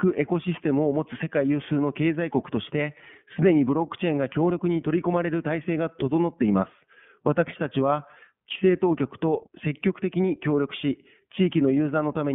クエコシステムを持つ世界有数の経済国として、すでにブロックチェーンが強力に取り込まれる体制が整っています。私たちは、規制当局と積極的に協力し、地域のユーザーのため